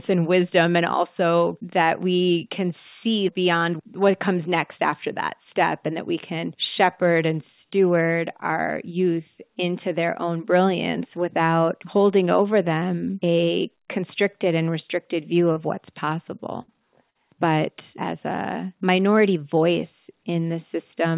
and wisdom, and also that we can see beyond what comes next after that step, and that we can shepherd and steward our youth into their own brilliance without about holding over them a constricted and restricted view of what's possible. But as a minority voice in the system,